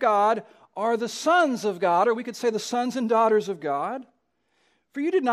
God are the sons of God, or we could say the sons and daughters of God. For you did